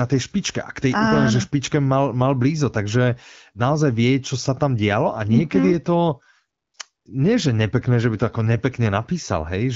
na té špičke a k té úplně, že špičke mal, mal blízo, takže naozaj vie, čo sa tam dialo a niekedy mm -hmm. je to nie, že nepekné, že by to ako nepekne napísal, hej,